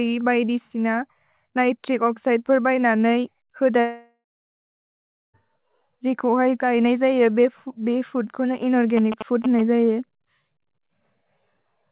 रे, बिओदेचिने, nitric oxide पोर् बै न न हि। खोदल् जे को है कय न हि जये। भे फूद् को न इनोर्गनिच् फूद् न हि जये।